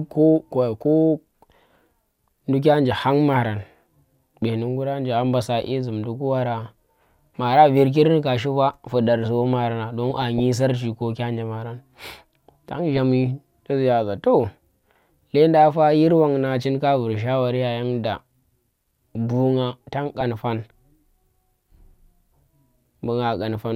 ko ko kwa ko ndukkya nje khang maran beeni ndukya masa dye zumdi ku wara, mara virki nu ka shi ba, fudar si wamari mari ngang don adyi sarchi ko kyanje marang. Tang zhami tu ziya za toh llendang fa yir wang na chinka ka vur shawari ya yenda bu nga tan kan fan, mbu nga kan fan